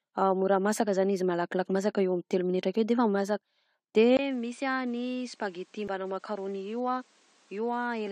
mora masaka zany izy, malakilaky masaka eo amin'ny telo minitra akeo de efa masaka; de misy a ny spaghetti mbanà macaroni io a, io a